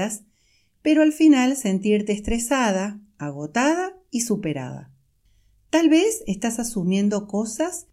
pero al final sentirte estresada, agotada y superada. Tal vez estás asumiendo cosas